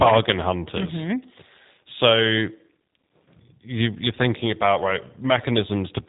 bargain yeah. hunters. Mm-hmm. So you, are thinking about right mechanisms to